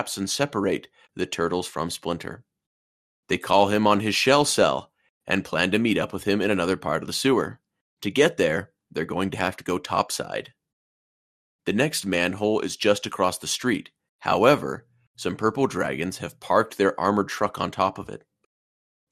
and separate the turtles from Splinter. They call him on his shell cell and plan to meet up with him in another part of the sewer. To get there, they're going to have to go topside. The next manhole is just across the street, However, some purple dragons have parked their armored truck on top of it.